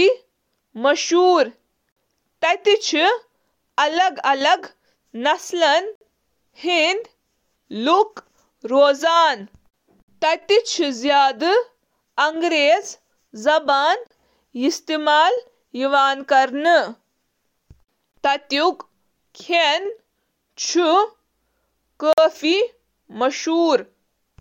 تہٕ یورپی اثراتن ہند مرکب، یتھ منز اکھ بھرپور تٲریخ تہٕ متحرک فنن ہند منظر چُھ: متنوع اثرات، فن ہنٛد منظر، مذہب، زبان، خلیج تہٕ باقین ہنٛد طرفہٕ باغ